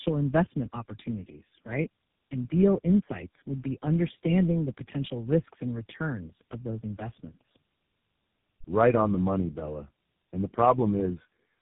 investment opportunities, right? And deal insights would be understanding the potential risks and returns of those investments. Right on the money, Bella. And the problem is,